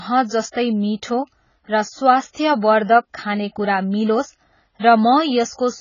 जस्तै मिठो र स्वास्थ्यवर्धक खानेकुरा मिलोस् र म यसको